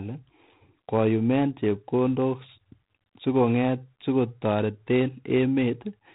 koyuumeen chepkondook sikotareteen emet ii